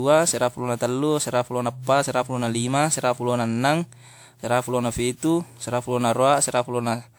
dua asera fulona tellu asera fulona eppa asera fulona lima asera fulona enneng asera fulona fetu asera fulona aruwa asera fulona